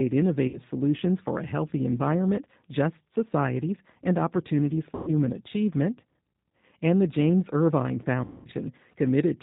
innovative solutions for a healthy environment, just societies, and opportunities for human achievement and the James Irvine Foundation, committed